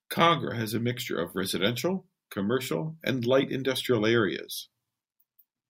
Kogarah has a mixture of residential, commercial and light industrial areas.